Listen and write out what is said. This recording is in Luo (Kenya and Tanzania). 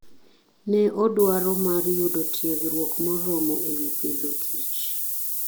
Ne odwaro mar yudo tiegruok morormo ewi pidho kich.